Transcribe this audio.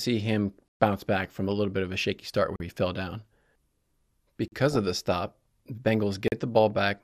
see him bounce back from a little bit of a shaky start where he fell down. Because of the stop, Bengals get the ball back,